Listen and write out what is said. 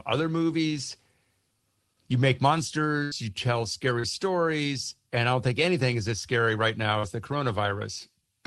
other movies. You make monsters, you tell scary stories. And I don't think anything is as scary right now as the coronavirus.